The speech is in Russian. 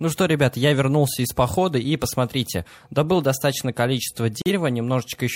Ну что, ребят, я вернулся из похода, и посмотрите, добыл достаточно количество дерева, немножечко еще